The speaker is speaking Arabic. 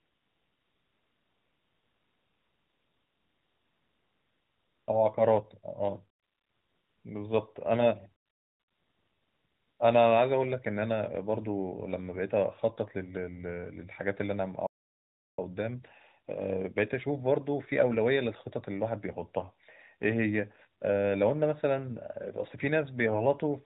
أو عقارات أه بالظبط أنا انا عايز اقول لك ان انا برضو لما بقيت اخطط لل- لل- للحاجات اللي انا المفروض قدام آه، بقيت اشوف برضو في اولوية للخطط اللي الواحد بيحطها ايه هي آه، لو انا مثلا آه، اصل في ناس بيغلطوا في